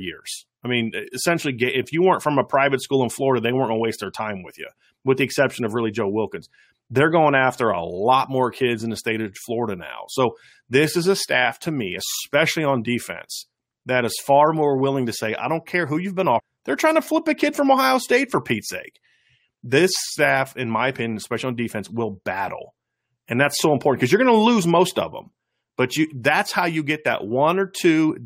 years. I mean, essentially, if you weren't from a private school in Florida, they weren't going to waste their time with you, with the exception of really Joe Wilkins. They're going after a lot more kids in the state of Florida now. So, this is a staff to me, especially on defense, that is far more willing to say, I don't care who you've been offered They're trying to flip a kid from Ohio State for Pete's sake. This staff, in my opinion, especially on defense, will battle. And that's so important because you're going to lose most of them. But you that's how you get that one or two